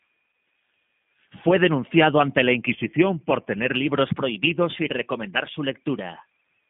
Fue denunciado ante la Inquisición por tener libros prohibidos y recomendar su lectura.